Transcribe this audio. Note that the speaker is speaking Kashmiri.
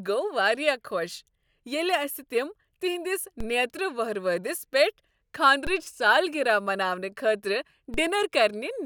گوٚو واریاہ خوش ییٚلہ اسہ تم تہنٛدِس نیترٕ ووہروٲدِس پیٹھ خانٛدرٕچ سالگرہ مناونہٕ خٲطرٕ ڈنر کرنہ